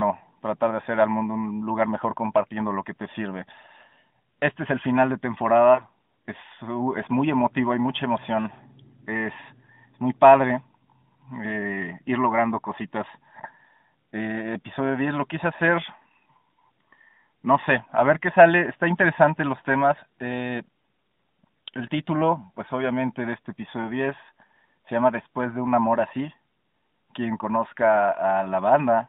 no? Tratar de hacer al mundo un lugar mejor compartiendo lo que te sirve. Este es el final de temporada, es, muy emotivo, hay mucha emoción, es, es muy padre eh, ir logrando cositas. Eh, episodio 10 lo quise hacer, no sé, a ver qué sale, está interesante los temas. Eh, el título, pues obviamente de este episodio 10, se llama Después de un amor así. Quien conozca a la banda